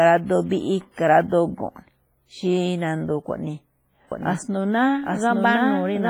radoo mbiꞌi, i̱ka̱ radoo go̱nꞌ, xí nandoo xkuaꞌnii, asndo náá gámbánuu rí